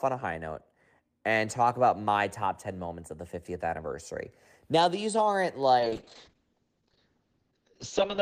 on a high note and talk about my top 10 moments of the 50th anniversary. Now, these aren't like some of